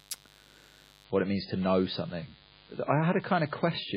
what it means to know something. I had a kind of question